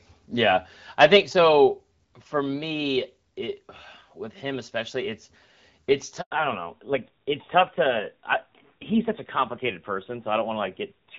Yeah, I think so. For me, it with him especially, it's it's t- I don't know, like it's tough to. I, he's such a complicated person, so I don't want to like get too